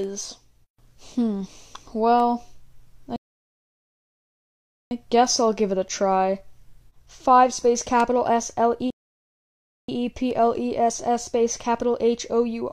is. Hmm, well, I guess I'll give it a try. 5 space capital S L E E P L E S S space capital H O U